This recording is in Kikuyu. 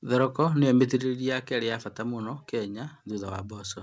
Thoroko nĩyo mĩtĩrĩri ya kelĩ ya bata mũno kenya thutha wa mboco